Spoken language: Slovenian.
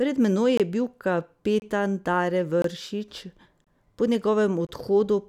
Pred menoj je bil kapetan Dare Vršič, po njegovem odhodu